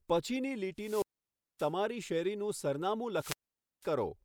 પછીની લીટીનો તમારી શેરીનું સરનામું કરો.